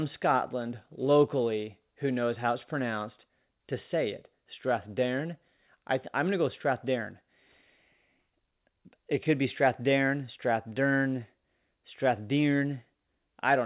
Scotland locally who knows how it's pronounced to say it. Strathdairn. I th- I'm going to go Strathdairn. It could be Strathdairn, Strathdern, Strathdairn. I don't